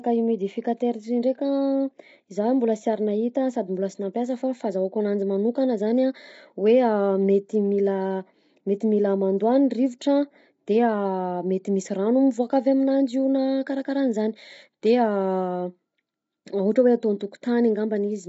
humidificateur ty ndraika, za mbola sy ary nahita sady mbola sy nampiasa fa fahazahoako ananjy manokana zany a hoe mety mila mety mila hamandoà ny rivotra de mety misy rano mivoaka avy aminanjy io na karakarahan'zany de ohatra hoe atao an-tokontany angambany izy